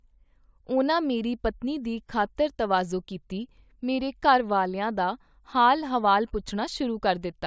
ਉਹਨਾਂ ਮੇਰੀ ਪਤਨੀ ਦੀ ਖਾਤਰ ਤਵਾਜ਼ੋ ਕੀਤੀ, ਮੇਰੇ ਘਰ ਵਾਲਿਆਂ ਦਾ ਹਾਲ-ਹਵਾਲ ਪੁਛਣਾ ਸ਼ੁਰੂ ਕਰ ਦਿਤਾ.